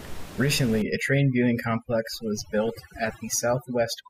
Recently, a train-viewing complex was built at the southwest